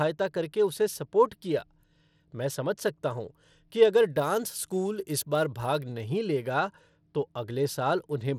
सहायता करके उसे सपोर्ट किया, मैं समझ सकता हूँ कि अगर डांस स्कूल इस बार भाग नहीं लेगा तो अगले साल उन्हें